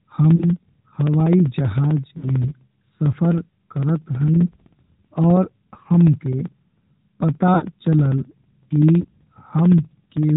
हम हवाई जहाज सफर करत हईं। और हमके पता चलल कि हम